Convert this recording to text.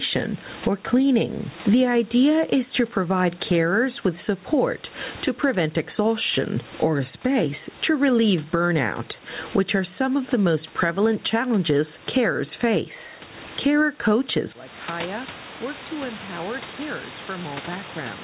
or cleaning. The idea is to provide carers with support to prevent exhaustion or space to relieve burnout, which are some of the most prevalent challenges carers face. Carer coaches like Kaya work to empower carers from all backgrounds.